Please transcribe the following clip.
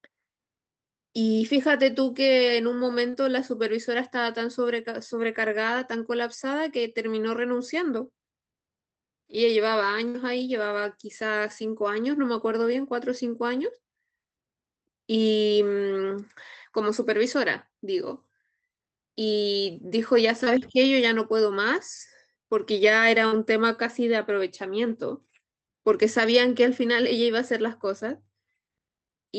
Y fíjate tú que en un momento la supervisora estaba tan sobreca- sobrecargada, tan colapsada, que terminó renunciando. Ella llevaba años ahí, llevaba quizás cinco años, no me acuerdo bien, cuatro o cinco años, y mm, como supervisora, digo. Y dijo, ya sabes que yo ya no puedo más, porque ya era un tema casi de aprovechamiento, porque sabían que al final ella iba a hacer las cosas. y dijo